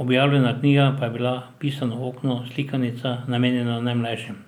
objavljena knjiga pa je bila Pisano okno, slikanica, namenjena najmlajšim.